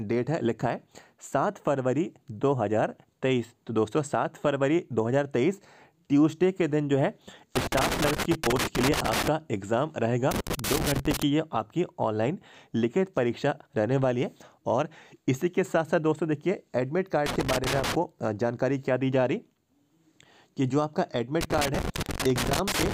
date है लिखा है सात फरवरी 2023 तो दोस्तों सात फरवरी 2023 ट्यूसडे के दिन जो है स्टाफ नर्स की पोस्ट के लिए आपका एग्ज़ाम रहेगा दो घंटे की ये आपकी ऑनलाइन लिखित परीक्षा रहने वाली है और इसी के साथ साथ दोस्तों देखिए एडमिट कार्ड के बारे में आपको जानकारी क्या दी जा रही कि जो आपका एडमिट कार्ड है एग्ज़ाम से